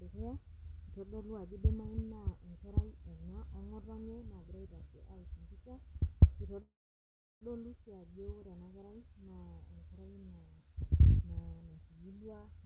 enedukuya itodolu ajoo idimai naa enkerai ena ong'otonye nagira aitashe awosh empisha itodolu sii ajo ore ena kerai naa enkerai naa natubulua